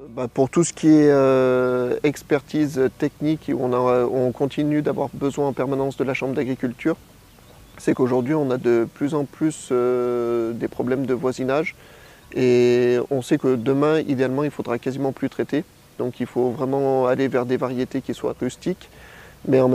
Ben, pour tout ce qui est expertise technique, on, continue d'avoir besoin en permanence de la Chambre d'agriculture. C'est qu'aujourd'hui, on a de plus en plus des problèmes de voisinage et on sait que demain, idéalement, il faudra quasiment plus traiter. Donc il faut vraiment aller vers des variétés qui soient rustiques, mais en